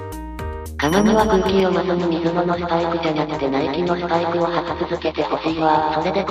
鎌田は空気読まずに水野のスパイクじゃなくてナイキのスパイクを履き続けてほしいわ。それでこ